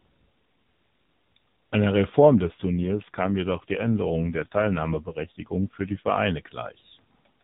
Einer Reform des Turniers kam jedoch die Änderung der Teilnahmeberechtigung für die Vereine gleich.